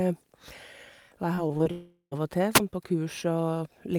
Og jeg har jo vorre av og til sånn på kurs og